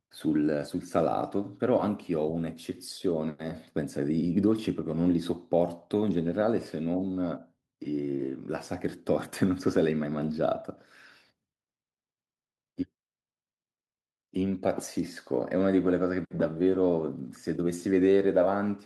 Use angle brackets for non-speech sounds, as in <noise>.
sul, sul salato, però anche io ho un'eccezione, pensa, i, i dolci proprio non li sopporto in generale se non eh, la sacher torta, <laughs> non so se l'hai mai mangiata. Impazzisco, è una di quelle cose che davvero se dovessi vedere davanti